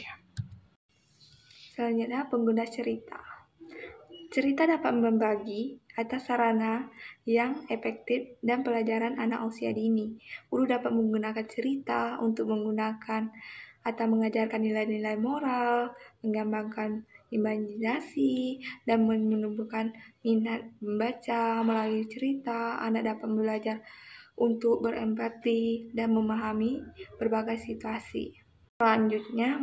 Selanjutnya, pengguna cerita. Cerita dapat membagi atas sarana yang efektif dan pelajaran anak usia dini. Guru dapat menggunakan cerita untuk menggunakan atau mengajarkan nilai-nilai moral, mengembangkan imajinasi, dan menumbuhkan minat membaca melalui cerita. Anak dapat belajar untuk berempati dan memahami berbagai situasi. Selanjutnya,